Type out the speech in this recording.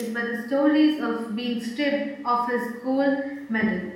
by the stories of being stripped of his gold medal".